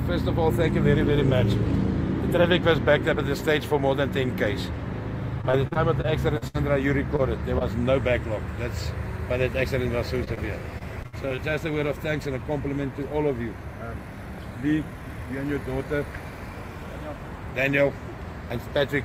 first of all, thank you very, very much. The traffic was backed up at the stage for more than 10 Ks. By the time of the accident, Sandra, you recorded, there was no backlog. That's why that accident was so severe. So just a word of thanks and a compliment to all of you. Um, Lee, you and your daughter, Daniel, and Patrick